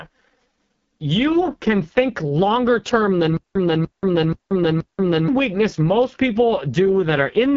you can think longer term than weakness most people do that are in